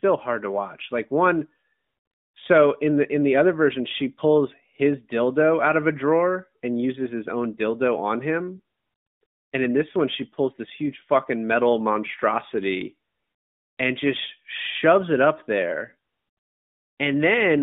still hard to watch. Like one, so in the in the other version, she pulls his dildo out of a drawer and uses his own dildo on him and in this one, she pulls this huge fucking metal monstrosity and just shoves it up there. And then